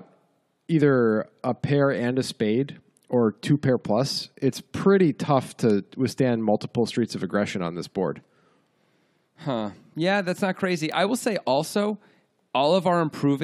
either a pair and a spade or two pair plus, it's pretty tough to withstand multiple streets of aggression on this board. Huh. Yeah, that's not crazy. I will say also, all of our improving